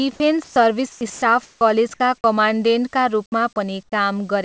defence service staff कलेजका कमान्डेन्टका रूपमा पनि काम